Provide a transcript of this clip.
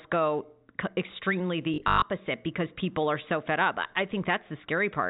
go extremely the opposite because people are so fed up. I think that's the scary part.